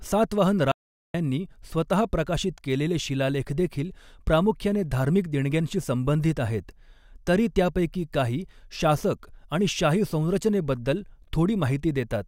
सातवाहन राजघराण्यांनी स्वतः प्रकाशित केलेले शिलालेखदेखील प्रामुख्याने धार्मिक देणग्यांशी संबंधित आहेत, तरी त्यापैकी काही शासक आणि शाही संरचनेबद्दल थोडी माहिती देतात.